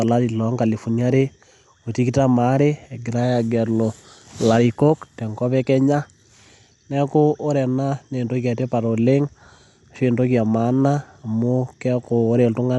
olari loo ngalifuni are otikitam aare, tegelare olosho lekenya naa entoki emaana amu keyiolou iltung'anak